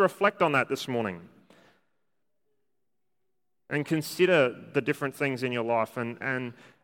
reflect on that this morning and consider the different things in your life and, and,